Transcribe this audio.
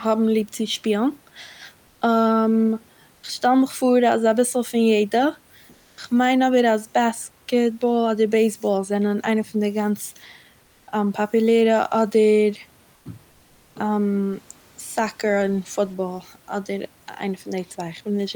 האבן ליב צו שפילן איך שטעל מיך פאר אז אביסל פון יעדער, איך מיין אבער אז בעסקעט–באל אדער בעיס-סאל זענען איינער פון די גאנץ פאפיולער, אדער סאקער און פוט-באל אדער איינער פון דעיע צוויי, כ'בין נישט